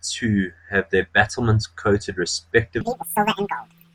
two have their battlements coated respectively with silver and gold.